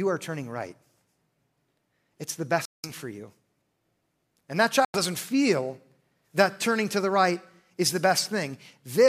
are turning right. It's the best for you. And that child doesn't feel that turning to the right is the best thing.